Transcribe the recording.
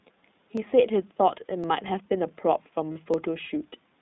he said he thought IT might have been A prop from photo shoot